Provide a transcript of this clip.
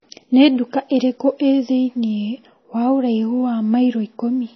Nĩ nduka irĩkũ ĩ thĩiniĩ wa ũraihu wa mairo ikũmi ?